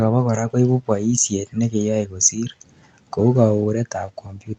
abakora koibu boishet nekeyoe kosir, kou kaburet ab computer